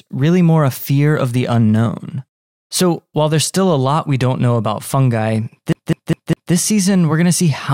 really more a fear of the unknown. So, while there's still a lot we don't know about fungi, this season we're going to see how